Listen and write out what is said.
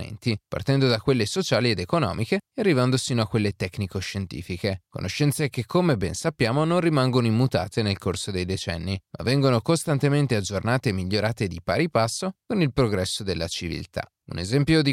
componenti, partendo da quelle sociali ed economiche e arrivando sino a quelle tecnico-scientifiche, conoscenze che come ben sappiamo non rimangono immutate nel corso dei decenni, ma vengono costantemente aggiornate e migliorate di pari passo con il progresso della civiltà. Un esempio di